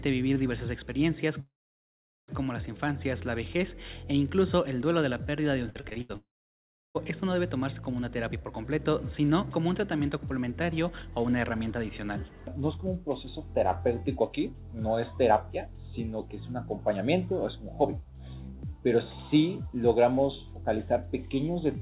vivir diversas experiencias como las infancias, la vejez e incluso el duelo de la pérdida de un ser querido. esto no debe tomarse como una terapia por completo, sino como un tratamiento complementario o una herramienta adicional. No es como un proceso terapéutico aquí, no es terapia, sino que es un acompañamiento, es un hobby pero sí logramos focalizar pequeños